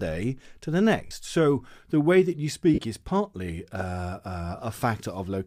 day to the next. So the way that you speak is partly uh, uh, a factor of